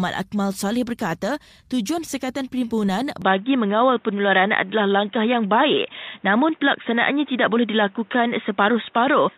Akmal Saleh berkata, tujuan sekatan perhimpunan bagi mengawal penularan adalah langkah yang baik namun pelaksanaannya tidak boleh dilakukan separuh-separuh.